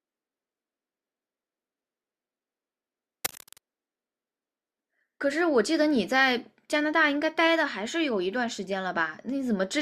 可是我记得你在加拿大应该待的还是有一段时间了吧？那你怎么之